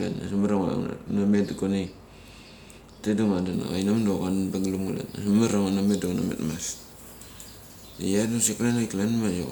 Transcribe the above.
klan, ambas mamaria ngu na met konai ngatet da nguaden nguainamuk da nguaden pe pelemga klan. Ambas mamar ngunamet da ngunamet mas ia da kusek klan avik klan ma vadi